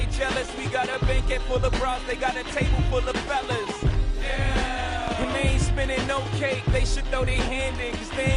jealous. We got a banquet full of bras, they got a table full of fellas. Yeah. And they ain't spinning no cake, they should throw their hand in, cause they